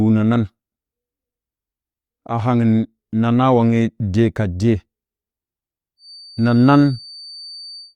na nan, na hangɨn na naa wange dye ka dye na ka nan